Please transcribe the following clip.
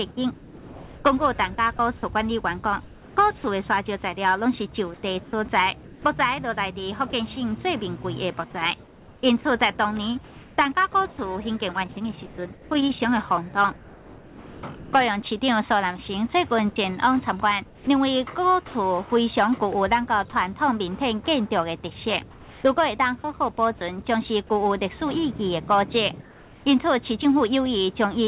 景。根据陈家沟厝管理员讲，古厝的刷石材料拢是就地取材，木材都来自福建省最名贵的木材。因此，在当年，当高厝兴建完成的时，阵非常的轰动。高雄市长苏南生最近前往参观，认为高厝非常具有能够传统民庭建筑的特色。如果会当好好保存，将是具有历史意义的古迹。因此，市政府有意将伊